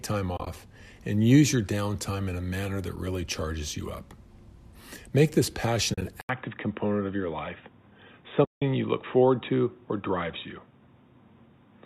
time off and use your downtime in a manner that really charges you up. Make this passion an active component of your life, something you look forward to or drives you.